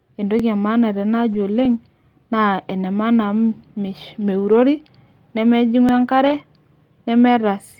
entoki emaana tenaaji oleng. naa ene maana amu meururori, nemejingu enkare, nemeeta